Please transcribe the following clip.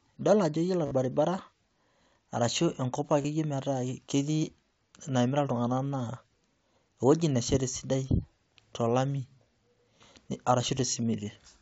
idol ajo wore olbaribara arashu enkop akeyie metaa ketii naimita iltunganak naa ewueji nasheta esidai tolami arashu tesimiti.